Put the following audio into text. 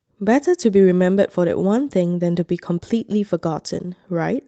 better to be remembered for that one thing than to be completely forgotten right